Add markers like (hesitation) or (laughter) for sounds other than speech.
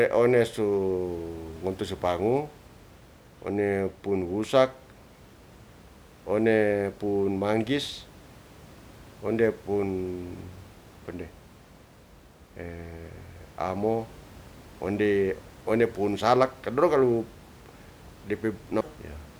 one su ngonto su pangu one pun wusak, one pun manggis, onde pun (hesitation) amo, onde one pun salak. Dorang kalu (unintelligible)